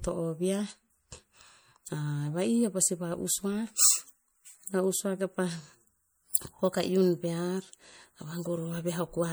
to o viah. Va'ih eo pasi va'us oah, va'us oah kapah pok a iun pear, ka vagoroh va viah okua